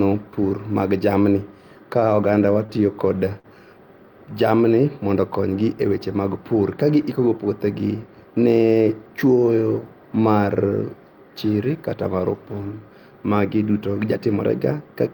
pur mag jamni ka oganda tiyo kod jamni mondo okonygi e weche mag pur kagiiko go puothegi ne chuoyo mar chiri kata maropong'.Magi duto jatimorega ka